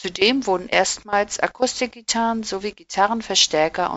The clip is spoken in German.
Zudem wurden erstmals Akustikgitarren sowie Gitarrenverstärker